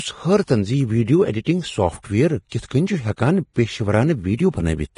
چُھس حٲرتن زِ یہ ویڈیو ایڈیٹنگ سافٹ ویئر کتھ کٔنہِ چھ ہؠکان پیشورانہٕ ویڈیو بنٲوتھ ۔